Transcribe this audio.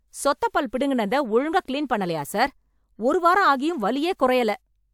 சொத்தை பல் பிடுங்கினதை ஒழுங்கா கிளீன் பண்ணலையா சார்? ஒரு வாரம் ஆகியும் வலியே குறையல.